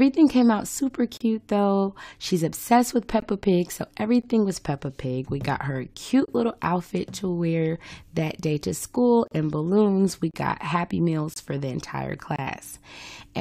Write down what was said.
Everything came out super cute though. She's obsessed with Peppa Pig, so everything was Peppa Pig. We got her a cute little outfit to wear that day to school and balloons. We got Happy Meals for the entire class.